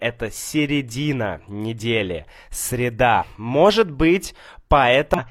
это середина недели, среда. может быть, поэтому